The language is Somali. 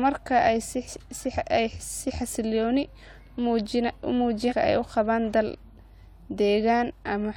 markaana ay si xasiloon u muujiyaan jacaylka ay u qabaan dal, deegaan, ama